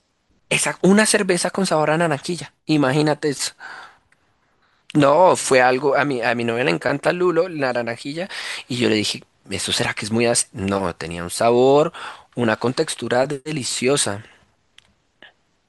Esa, una cerveza con sabor a naranjilla. Imagínate, eso. No, fue algo, a mi, a mi novia le encanta Lulo, la naranjilla, y yo le dije, ¿eso será que es muy ácido? No, tenía un sabor, una contextura de- deliciosa.